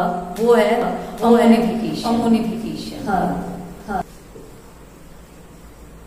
वो है ammonification third हाँ.